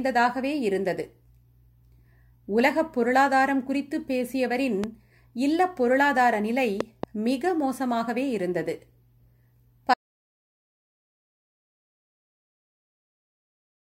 நிறைந்ததாகவே இருந்தது உலகப் பொருளாதாரம் குறித்து பேசியவரின் இல்ல பொருளாதார நிலை மிக மோசமாகவே இருந்தது